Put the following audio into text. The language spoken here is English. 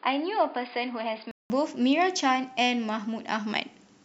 I knew a person who has met both Meira Chand and Mahmud Ahmad